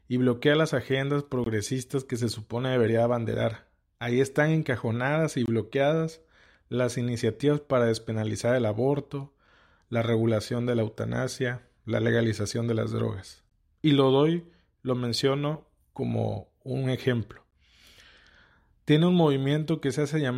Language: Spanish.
y bloquea las agendas progresistas que se supone debería abanderar, ahí están encajonadas y bloqueadas las iniciativas para despenalizar el aborto, la regulación de la eutanasia, la legalización de las drogas. Y lo doy, lo menciono como un ejemplo tiene un movimiento que se hace